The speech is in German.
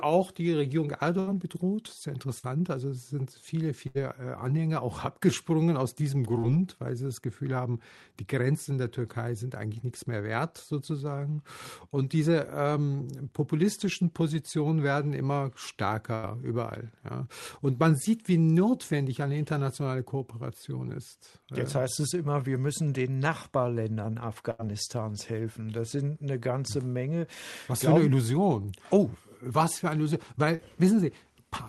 auch die Regierung Erdogan bedroht. Sehr interessant. Also es sind viele, viele äh, Anhänger auch abgesprungen aus diesem Grund, weil sie das Gefühl haben, die Grenzen der Türkei sind eigentlich nichts mehr wert sozusagen. Und diese ähm, populistischen Positionen werden immer stärker überall. Ja. Und man sieht, wie notwendig eine internationale Kooperation ist. Jetzt heißt es immer, wir müssen den Nachbarländern Afghanistans helfen. Das sind eine ganze Menge. Was für eine Illusion. Oh, was für eine Lösung. Weil, wissen Sie, pa